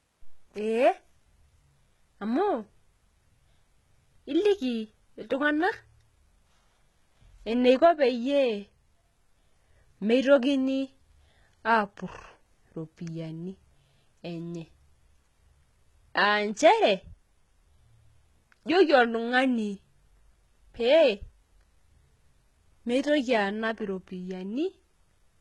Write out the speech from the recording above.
ee amu, iliki iltung'anak eneiko peyiee meitokini aapur iropiyiani enye. nchere ijoki oltungani pee meitoki anap iropiyiani